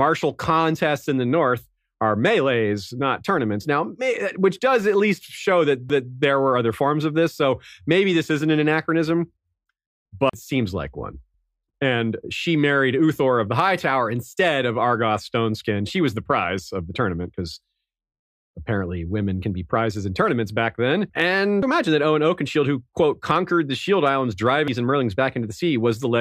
contests in the North are melees, not tournaments. Now, may, which does at least show that there were other forms of this. So maybe this isn't an anachronism, but it seems like one and she married Uthor of the High Tower instead of Argoth Stoneskin. She was the prize of the tournament because apparently women can be prizes in tournaments back then. And to imagine that Owen Oakenshield, who, quote, conquered the Shield Islands, driving and Merlings back into the sea, was the